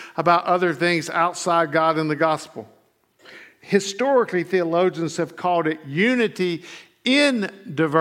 about other things outside God and the gospel. Historically, theologians have called it unity in